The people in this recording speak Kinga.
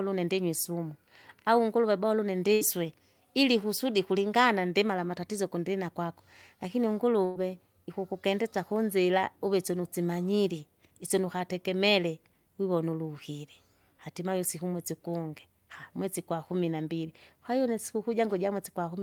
une ndinywe isumu, au nguruve bora une ndiswe ili kusudi kulingana ndimala amatatizo kundina kwakwe, lakini unguruve, ikukukendesya kunzira uve isyinu simanyiri, isyinu katekemere, wiwona ulukire, atimaye usika umwesi ugungi haa! umwesi gwakumi nambili, kwahiyo une isikukuu jangu jamwesi ugwakumi